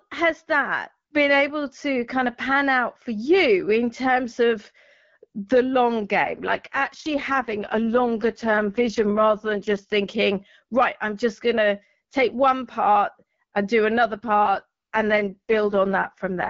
has that been able to kind of pan out for you in terms of the long game, like actually having a longer term vision rather than just thinking, right, I'm just going to take one part and do another part and then build on that from there?